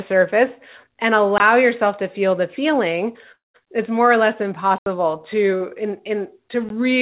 surface and allow yourself to feel the feeling it's more or less impossible to in, in to